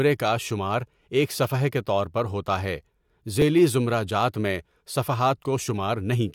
کا شمار ایک صفحہ کے طور پر ہوتا ہے، ذیلی زمرہ جات میں صفحات کو شمار نہیں